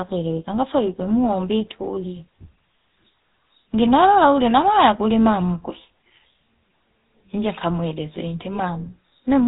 kuelewekangafue ku nuombi tuli nginalola uli nawaya kuli mamkwe nje kamwelezea ntimami